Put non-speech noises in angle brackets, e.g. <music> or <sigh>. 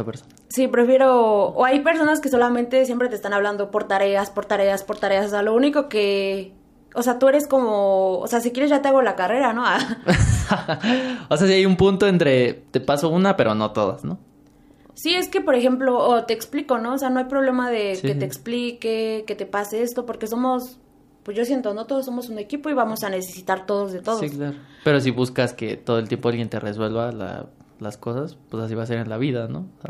persona. Sí, prefiero... O hay personas que solamente siempre te están hablando por tareas, por tareas, por tareas. O sea, lo único que... O sea, tú eres como... O sea, si quieres ya te hago la carrera, ¿no? Ah. <laughs> o sea, si hay un punto entre... Te paso una, pero no todas, ¿no? Sí, es que, por ejemplo, o te explico, ¿no? O sea, no hay problema de que te explique, que te pase esto, porque somos pues yo siento, no todos somos un equipo y vamos a necesitar todos de todos. Sí, claro. Pero si buscas que todo el tiempo alguien te resuelva la las cosas, pues así va a ser en la vida, ¿no?